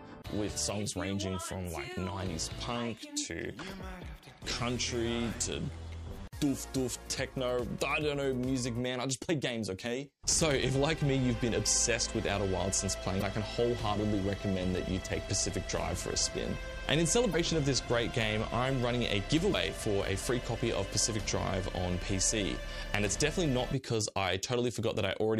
with songs ranging from like 90s punk to country to doof doof techno, I don't know, music man, I just play games, okay? So if like me, you've been obsessed with Outer Wilds since playing I can wholeheartedly recommend that you take Pacific Drive for a spin. And in celebration of this great game, I'm running a giveaway for a free copy of Pacific Drive on PC. And it's definitely not because I totally forgot that I already